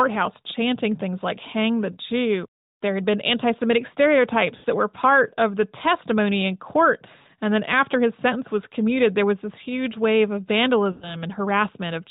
courthouse chanting things like, Hang the Jew. There had been anti Semitic stereotypes that were part of the testimony in court. And then, after his sentence was commuted, there was this huge wave of vandalism and harassment of